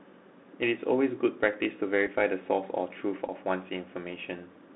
it is always good practice to verify the source or truth of one's information